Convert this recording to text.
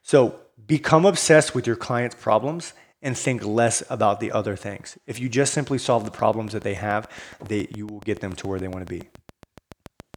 So become obsessed with your client's problems and think less about the other things. If you just simply solve the problems that they have, they, you will get them to where they want to be.